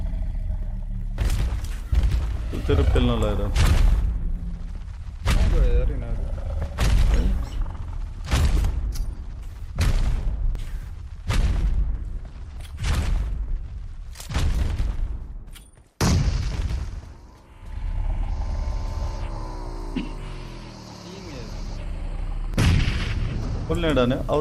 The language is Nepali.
तेरे पिलना लाया था। ला गया यार इना कसले आउ